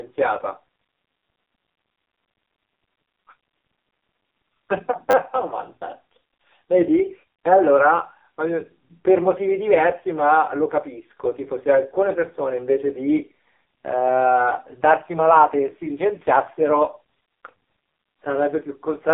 licenziata. Mannaggia. Vedi? E allora, voglio- per motivi diversi, ma lo capisco. Tipo, se alcune persone invece di eh, darsi malate si licenziassero, sarebbe più, co-